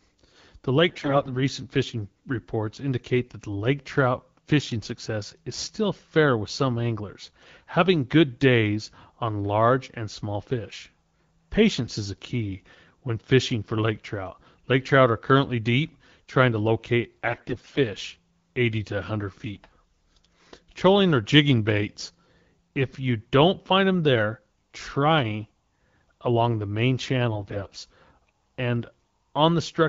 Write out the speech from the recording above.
The lake trout, the recent fishing reports indicate that the lake trout fishing success is still fair with some anglers, having good days on large and small fish. Patience is a key when fishing for lake trout. Lake trout are currently deep, trying to locate active fish 80 to 100 feet. Trolling or jigging baits, if you don't find them there, trying along the main channel depths and on the